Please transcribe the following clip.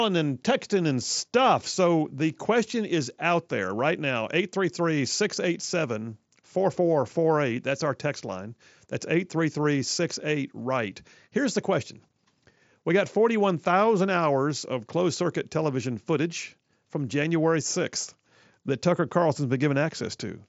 and texting and stuff, so the question is out there right now 833 687 4448. That's our text line. That's 833 68 right. Here's the question We got 41,000 hours of closed circuit television footage from January 6th that Tucker Carlson's been given access to.